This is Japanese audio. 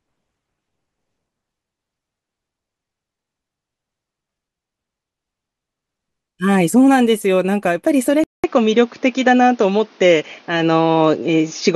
はい、そうなんですよ。なんか、やっぱりそれが結構魅力的だなと思って、あの、えー仕